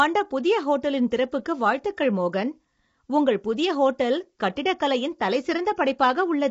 புதிய ஹோட்டலின் திறப்புக்கு வாழ்த்துகள், மோகன், உங்கள் புதிய ஹோட்டல் கட்டிடக்கலையின் தலைசிறந்த படைப்பாக உள்ளது.